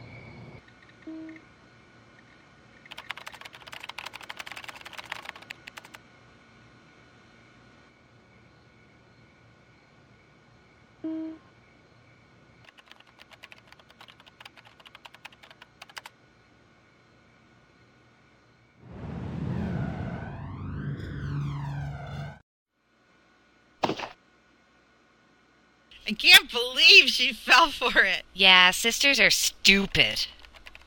I can't believe she fell for it. Yeah, sisters are stupid.